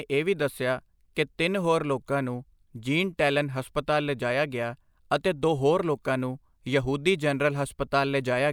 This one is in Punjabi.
ਇਹ ਵੀ ਦੱਸਿਆ ਕਿ ਤਿੰਨ ਹੋਰ ਲੋਕਾਂ ਨੂੰ ਜੀਨ ਟੈਲਨ ਹਸਪਤਾਲ ਲਿਜਾਇਆ ਗਿਆ ਅਤੇ ਦੋ ਹੋਰ ਲੋਕਾਂ ਨੂੰ ਯਹੂਦੀ ਜਨਰਲ ਹਸਪਤਾਲ ਲਿਜਾਇਆ